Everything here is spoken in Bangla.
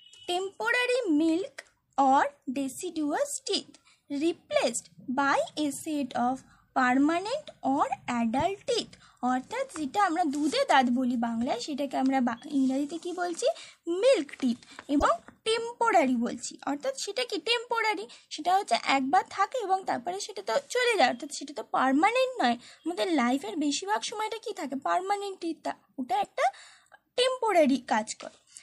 temporary milk or deciduous teeth replaced by a set of permanent or adult teeth অর্থাৎ যেটা আমরা দুধে দাঁত বলি বাংলায় সেটাকে আমরা ইংরাজিতে কি বলছি মিল্ক টিথ এবং টেম্পোরারি বলছি অর্থাৎ সেটা কি টেম্পোরারি সেটা হচ্ছে একবার থাকে এবং তারপরে সেটা তো চলে যায় অর্থাৎ সেটা তো পারমানেন্ট নয় আমাদের লাইফের বেশিরভাগ সময়টা কি থাকে পারমানেন্ট টিথ ওটা একটা টেম্পোরারি কাজ করে